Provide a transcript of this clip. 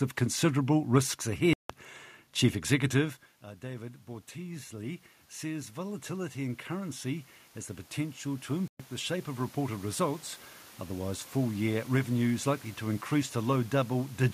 of considerable risks ahead. Chief Executive uh, David Bortolussi says volatility in currency has the potential to impact the shape of reported results, otherwise, full year revenue is likely to increase to low double digit